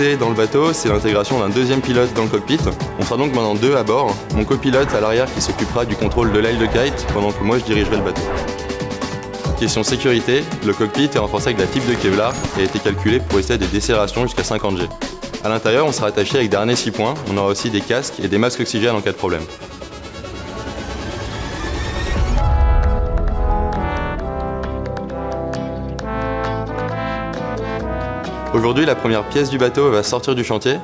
dans le bateau, c'est l'intégration d'un deuxième pilote dans le cockpit. On sera donc maintenant deux à bord, mon copilote à l'arrière qui s'occupera du contrôle de l'aile de kite pendant que moi je dirigerai le bateau. Question sécurité, le cockpit est renforcé avec la type de Kevlar et a été calculé pour essayer des décélérations jusqu'à 50 G. À l'intérieur, on sera attaché avec des harnais 6 points, on aura aussi des casques et des masques oxygène en cas de problème. Aujourd'hui, la première pièce du bateau va sortir du chantier.